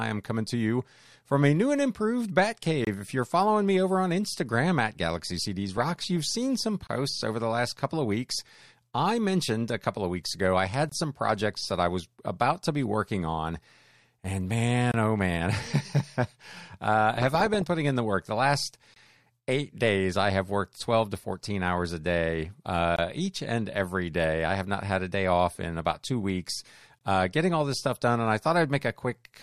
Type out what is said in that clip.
I am coming to you from a new and improved Batcave. If you're following me over on Instagram at Galaxy CDs Rocks, you've seen some posts over the last couple of weeks. I mentioned a couple of weeks ago I had some projects that I was about to be working on. And man, oh man, uh, have I been putting in the work? The last eight days, I have worked 12 to 14 hours a day, uh, each and every day. I have not had a day off in about two weeks, uh, getting all this stuff done. And I thought I'd make a quick kind